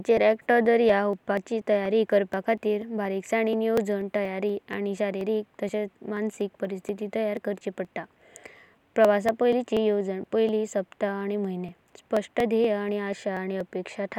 एकतो दर्या हूपापाची तयारी करपाखातिरा बारिकासानीं येवजणा। तयारी आनी शरीरिक आनी मानसिक परिस्थीती तयार कराची पाडता। प्रवासपायलिंचें येवजणा पायलो सप्तकां/म्हायने। स्पष्ट ध्येय आनी आशा वा अपेक्षा